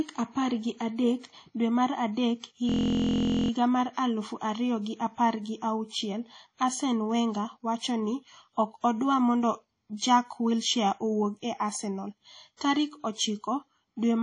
apar gi adek dwe mar adek higa mar aluf ariyo gi apar gi auchiel Arsene Wenger: Ok adwar mondo Jack Wilshere owuok e Arsenal .tarik ochiko dwe